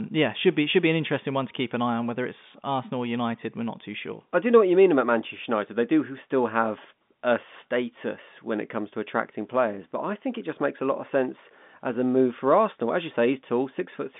yeah, should be should be an interesting one to keep an eye on. Whether it's Arsenal or United, we're not too sure. I do know what you mean about Manchester United. They do still have a status when it comes to attracting players, but I think it just makes a lot of sense as a move for Arsenal. As you say, he's tall, six foot